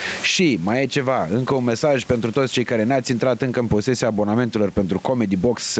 Și mai e ceva, încă un mesaj pentru toți cei care n-ați intrat încă în posesia abonamentelor pentru Comedy Box, se